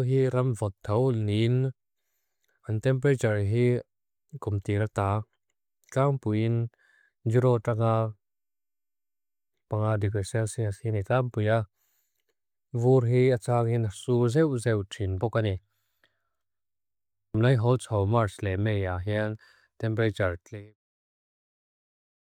hi ram phod thaw nin, an temperature hi gomti rata, kaun puin zero tanga. panch degree celsias hini tabu ya, vuur hi ataagin suzeu-zeu tin pokani. Mlai hotsaw mars le mea hian, temperature kli min alaulum dava,